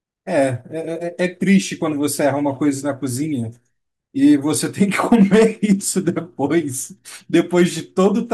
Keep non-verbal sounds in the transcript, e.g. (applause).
é, é, é é é triste quando você erra uma coisa na cozinha e você tem que (laughs) comer isso depois. Depois de todo o